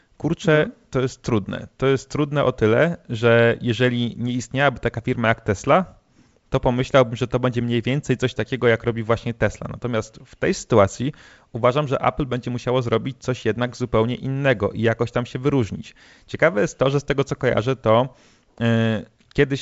kurczę, mhm. to jest trudne. To jest trudne o tyle, że jeżeli nie istniałaby taka firma jak Tesla, to pomyślałbym, że to będzie mniej więcej coś takiego, jak robi właśnie Tesla. Natomiast w tej sytuacji uważam, że Apple będzie musiało zrobić coś jednak zupełnie innego i jakoś tam się wyróżnić. Ciekawe jest to, że z tego co kojarzę, to yy, kiedyś